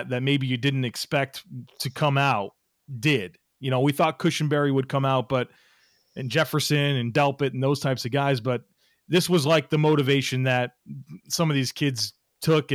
that maybe you didn't expect to come out, did. You know, we thought Cushenberry would come out, but and Jefferson and Delpit and those types of guys, but this was like the motivation that some of these kids took